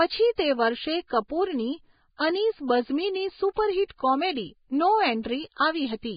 પછી તે વર્ષે કપૂરની અનીસ બઝમીની સુપર હિટ કોમેડી 'નો એન્ટ્રી' આવી હતી.